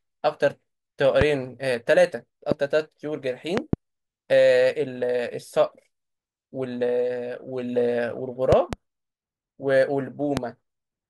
اكتر طائرين ثلاثه اكتر ثلاث طيور جارحين آه، ال- الصقر وال... وال... والغراب و- والبومه